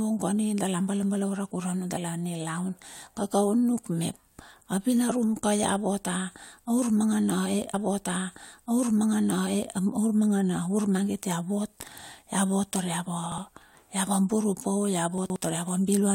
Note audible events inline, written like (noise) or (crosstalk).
bung kondi dala bala, balaure kurue anudala nilaun, kaka unuk mep a vinarum ka ia vot, a aur mangana (hesitation) a ur mangana ur mangit ia vot ia, vote tar ia vaburu (hesitation) ia vot tar ia vam bilua